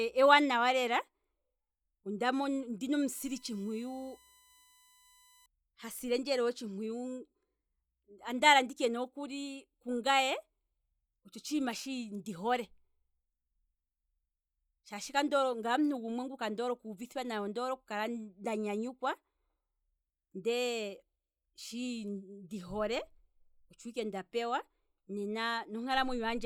ewanawa lela, ondina omusili tshimpuyu, ha silendje lela otshimpuyu, andaala nditye nookuli kungaye, otshiima shono ndi hole, shaashi ngaye omuntu gumwe ngu kandoole okuuvithwa nayi, ondoole oku kala nda nyanyukwa ndee shi ndihole otsho ike nda pewa, nena ngano nonkalamwenyo handje